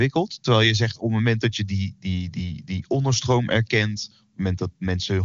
ingewikkeld. Terwijl je zegt, op het moment dat je die, die, die, die onderstroom erkent, moment dat mensen hun